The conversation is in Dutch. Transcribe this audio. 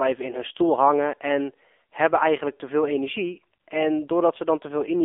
blijven in hun stoel hangen en hebben eigenlijk te veel energie. En doordat ze dan te veel